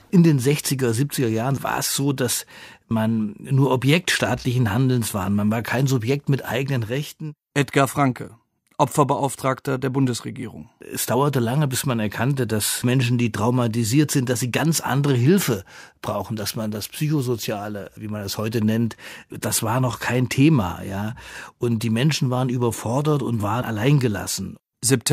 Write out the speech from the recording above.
In den 60er, 70er Jahren war es so, dass man nur Objekt staatlichen Handelns war. Man war kein Subjekt mit eigenen Rechten. Edgar Franke. Opferbeauftragter der Bundesregierung. Es dauerte lange, bis man erkannte, dass Menschen, die traumatisiert sind, dass sie ganz andere Hilfe brauchen, dass man das Psychosoziale, wie man das heute nennt, das war noch kein Thema. Ja? Und die Menschen waren überfordert und waren alleingelassen. September